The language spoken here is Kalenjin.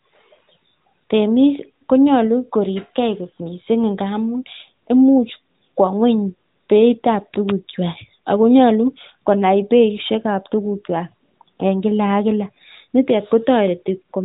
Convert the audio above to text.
Temik konyolu koriptokei kot mising' ngaamun imuuch kwo ng'weny mising' beitab tukuchwai ako nyolu konai beishekab tukuchwai eng' kila ak kila nitet kotoreti